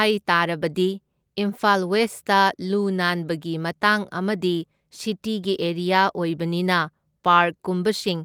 ꯍꯥꯏ ꯇꯥꯔꯕꯗꯤ ꯏꯝꯐꯥꯜ ꯋꯦꯁꯇ ꯂꯨ ꯅꯥꯟꯕꯒꯤ ꯃꯇꯥꯡ ꯑꯃꯗꯤ ꯁꯤꯇꯤꯒꯤ ꯑꯦꯔꯤꯌꯥ ꯑꯣꯏꯕꯅꯤꯅ ꯄꯥꯔꯛꯀꯨꯝꯕꯁꯤꯡ